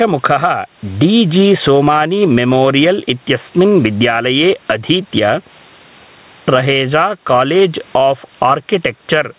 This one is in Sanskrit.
देशमुखः जी डी सोमानी मेमोरियल् इत्यस्मिन् विद्यालये अधीत्य रहेजा कालेज् आफ़ आर्किटेक्चर्